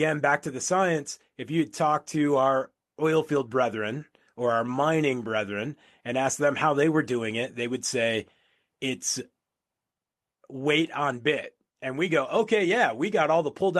again, back to the science. If you had talked to our oil field brethren or our mining brethren and asked them how they were doing it, they would say it's weight on bit. And we go, okay, yeah, we got all the pull